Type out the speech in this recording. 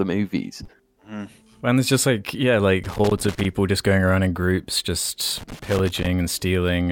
movies. Mm. And there's just like yeah, like hordes of people just going around in groups, just pillaging and stealing,